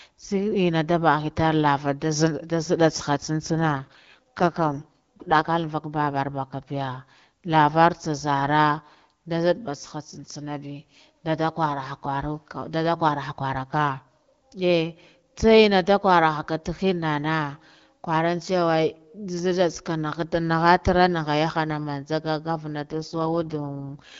tsene enna dabaha lavar da nzid da nzidde tsan tsenah khakaman kudda kalvakh babba vakh karbiya lavar tsazarabiya nda nzidde tsen tsana bi daddah khuraha dadda kharaha kharaka aih tsa. Enna da kharaha tah enna nah khura chewa nzidde tsakah ngha tara nda ngha yahana man ngagavna wuddun